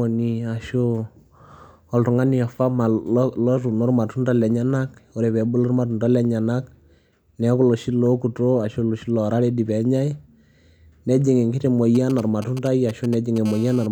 ashu oltung'ani oo farmer lo lotuuno irmatunda lenyenak. Ore peebulu irmatunda lenyenak neeku iloshi lookuto ashu iloshi loora ready peenyai nejing' enkiti mueyian ormatundai ashu nejing' emueyian